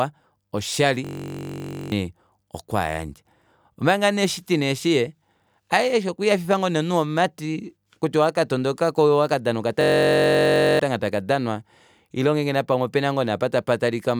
oshali nee okwayandja omanga nee oshitine eshi aaye eshi okwiihafifa ngoo omunhu womumati kutya owakatondaukako wakadana okatanga okatanga taka danwa ile ngenge opena nee apa tapatalika